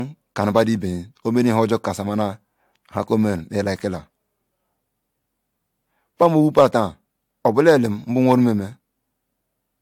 ka nu badu ibe eey omene ihu ju ka sa maah haka emeru nehula ma, pa mu wu pa ta obula eli em nu bu nwo rumueme